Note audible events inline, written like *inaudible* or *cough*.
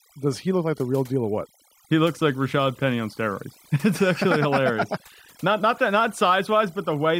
does he look like the real deal or what? He looks like Rashad Penny on steroids. *laughs* It's actually hilarious. *laughs* Not not that not size wise, but the way